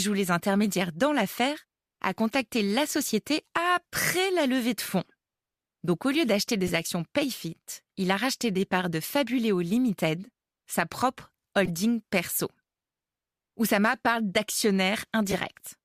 joue les intermédiaires dans l'affaire, a contacté la société après la levée de fonds. Donc au lieu d'acheter des actions PayFit, il a racheté des parts de Fabuleo Limited, sa propre holding perso. Oussama parle d'actionnaires indirects.